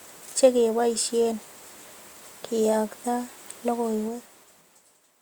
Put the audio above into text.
che keboisien kiyokto logoiywek